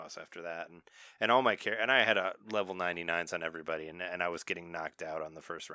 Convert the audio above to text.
boss after that and and all my care and I had a level 99s on everybody and and I was getting knocked out on the first